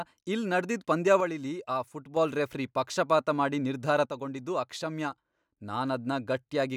ಇಲ್ಲ್ ನಡ್ದಿದ್ ಪಂದ್ಯಾವಳಿಲಿ ಆ ಫುಟ್ಬಾಲ್ ರೆಫ್ರಿ ಪಕ್ಷಪಾತ ಮಾಡಿ ನಿರ್ಧಾರ ತಗೊಂಡಿದ್ದು ಅಕ್ಷಮ್ಯ, ನಾನದ್ನ ಗಟ್ಯಾಗಿ